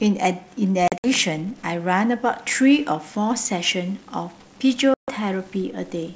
in a in addition I run about three or four session of physiotherapy a day